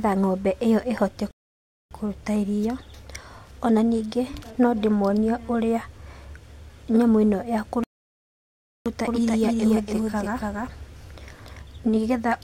ng'ombe ĩo ĩhote kũruta iria. Ona nyingĩ nondĩmonie ũrĩa nyamũ ĩno yakũruta iria ĩhũthĩkaga nanĩgetha